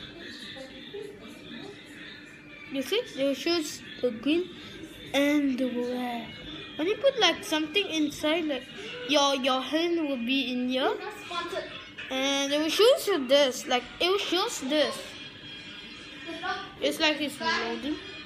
You see? It shows the green and the red. When you put like something inside, like your your hand will be in here, and it will show you this. Like it will show this. It's like it's loading,